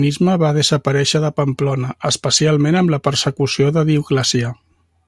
va desaparèixer de Pamplona, especialment amb la persecució de Dioclecià.